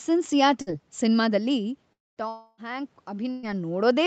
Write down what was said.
ಇನ್ Seattle"" ಸಿನ್ಮಾದಲ್ಲಿ Tom Hank ಅಭಿನಯ ನೋಡೋದೇ